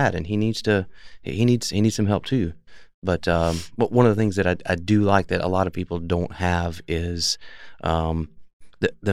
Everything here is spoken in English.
that and he needs to he needs he needs some help too but um, but one of the things that I, I do like that a lot of people don't have is um, the the